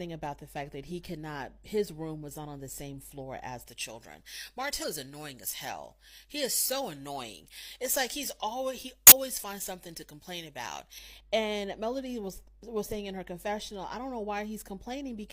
about the fact that he cannot, his room was not on the same floor as the children. Martell is annoying as hell. He is so annoying. It's like he's always, he always finds something to complain about. And Melody was, was saying in her confessional, I don't know why he's complaining